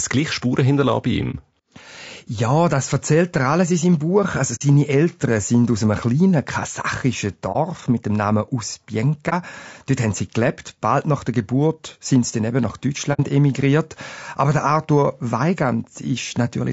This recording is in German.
das gleich Spuren hinterlassen bei ihm? Ja, das erzählt er alles in seinem Buch. Also seine Eltern sind aus einem kleinen kasachischen Dorf mit dem Namen Usbienka. Dort haben sie gelebt. Bald nach der Geburt sind sie dann eben nach Deutschland emigriert. Aber der Arthur Weigand ist natürlich